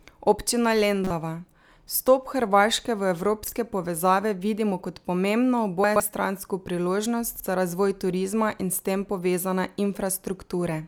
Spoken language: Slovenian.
Občina Lendava: "Vstop Hrvaške v evropske povezave vidimo kot pomembno obojestransko priložnost za razvoj turizma in s tem povezane infrastrukture.